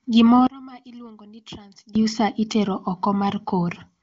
Gimoro ma iluongo ni transducer itero oko mar kor.